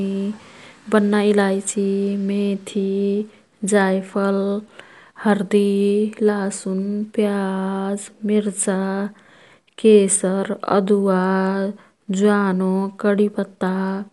बन्ना इलाईची, मेथी, जायफल, हर्दि, लासुन, प्याज, मिर्चा, केसर, अदुवा, ज्वानो, कडीपत्ता,